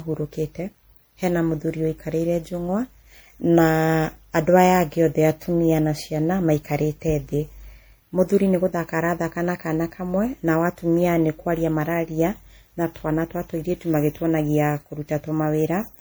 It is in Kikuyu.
mahurũkĩte. Hena mũthiri ũikarĩire njũng'wa, na andũ aya angĩ, atumia na ciana maikarĩte thĩ. Mũthuri nĩ gũthaka arathaka na kana kamwe, nao atumia nĩ kwaria mararia na twana twa tũirĩtu, magĩtuonagia kũruta tũmawĩra.